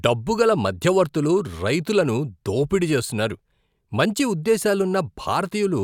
డబ్బుగల మధ్యవర్తులు రైతులను దోపిడీ చేస్తున్నారు, మంచి ఉద్దేశ్యాలున్న భారతీయులు